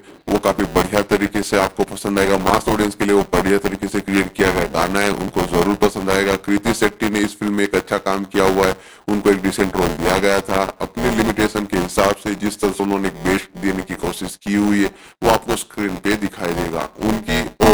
वो काफी बढ़िया तरीके से आपको पसंद आएगा मास ऑडियंस के लिए वो बढ़िया तरीके से क्रिएट किया गया गाना है उनको जरूर पसंद आएगा कृति शेट्टी ने इस फिल्म में एक अच्छा काम किया हुआ है उनको एक डिसेंट रोल दिया गया था अपने लिमिटेशन के हिसाब से जिस तरह से उन्होंने एक बेस्ट देने की कोशिश की हुई है वो आपको स्क्रीन पे दिखाई देगा उनकी